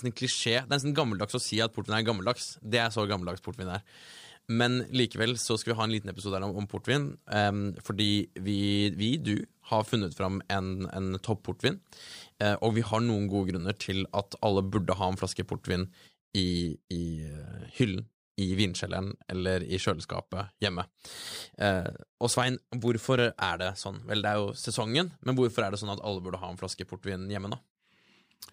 nesten en klisjé. Det er nesten gammeldags å si at portvin er gammeldags. Det er så gammeldags portvin er. Men likevel så skal vi ha en liten episode om, om portvin. Um, fordi vi, vi, du, har funnet fram en, en topportvin. Uh, eh, og vi har noen gode grunner til at alle burde ha en flaske portvin i, i eh, hyllen i vindkjelleren eller i kjøleskapet hjemme. Eh, og Svein, hvorfor er det sånn? Vel, det er jo sesongen, men hvorfor er det sånn at alle burde ha en flaske portvin hjemme, nå?